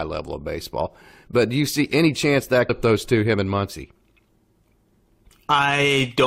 level of baseball. But do you see any chance that flip those two him and Muncy? I